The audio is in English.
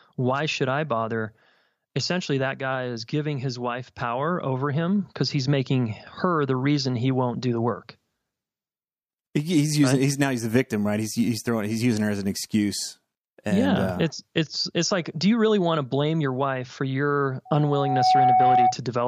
why should I bother? Essentially, that guy is giving his wife power over him because he's making her the reason he won't do the work. He's using. Right? He's now. He's the victim, right? He's he's throwing. He's using her as an excuse and, yeah, uh, it's it's it's like, do you really want to blame your wife for your unwillingness or inability to develop